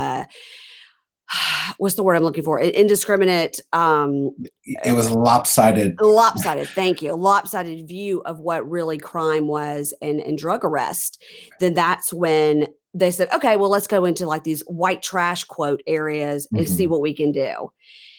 uh what's the word I'm looking for? Indiscriminate. Um, it was lopsided. Lopsided. Thank you. Lopsided view of what really crime was and, and drug arrest. Then that's when they said, okay, well, let's go into like these white trash quote areas and mm-hmm. see what we can do.